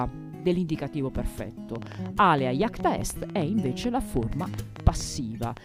dell'indicativo perfetto. Alea Yakta est è invece la forma passiva